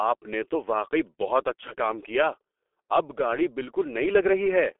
آپ نے تو واقعی بہت اچھا کام کیا۔ اب گاڑی بالکل نئی لگ رہی ہے!